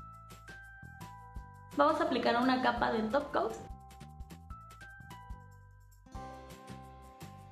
Vamos a aplicar una capa de top coat.